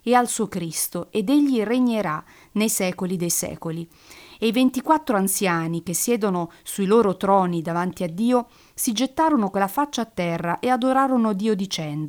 e al suo Cristo ed egli regnerà nei secoli dei secoli e i ventiquattro anziani che siedono sui loro troni davanti a Dio si gettarono con la faccia a terra e adorarono Dio dicendo